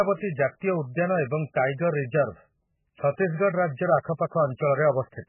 ଇନ୍ଦ୍ରାବତୀ ଜାତୀୟ ଉଦ୍ୟାନ ଏବଂ ଟାଇଗର୍ ରିଜର୍ଭ ଛତିଶଗଡ଼ ରାଜ୍ୟର ଆଖପାଖ ଅଞ୍ଚଳରେ ଅବସ୍ଥିତ